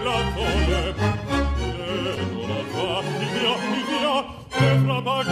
Ecco la tua figlia, figlia, etro a pagua,